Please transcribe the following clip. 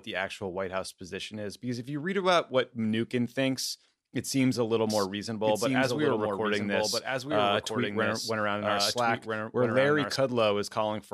the actual White House position is because if you read about what Mnuchin thinks, it seems a little more reasonable. But as we were recording this, uh, a tweet went, went around in our Slack where Larry Kudlow is calling for